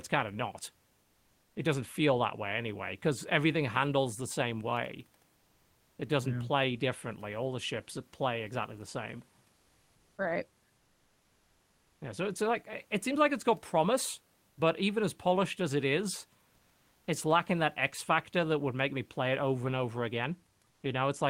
it's kind of not. It doesn't feel that way anyway, because everything handles the same way. It doesn't yeah. play differently. All the ships play exactly the same. Right. Yeah. So it's like it seems like it's got promise, but even as polished as it is, it's lacking that X factor that would make me play it over and over again. You know, it's